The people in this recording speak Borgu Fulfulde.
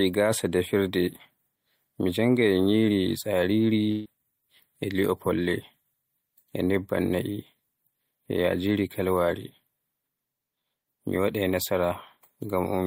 yasa defirde, mi jengaay ñyiri tsariri e li'o folle, e nebban na'i e yajiri kalwaari. Ki waɗaay nasara ngam un